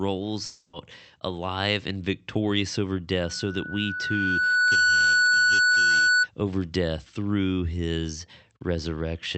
rolls out alive and victorious over death so that we too can have victory over death through his resurrection.